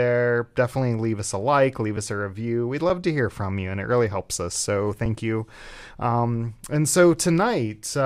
there, definitely leave us a like, leave us a review. We'd love to hear from you, and it really helps us. So thank you. Um, and so tonight,